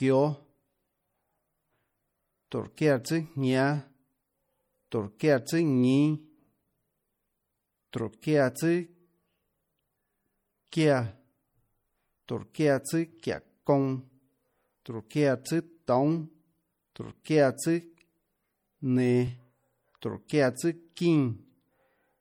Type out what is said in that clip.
çióâ, tórå çiáã tsùâ jñánâ, tórå çiáã tsùâ ñínâ, tórå çiáã tsùâ çiáã, tórå çiáã tsùâ çiáâ kounã, tórå çiáã tsùâ çiáâ toúnâ, tórå çiáã tsùâ çiáâ nenå, tórå çiáã tsùâ çiáâ çínã,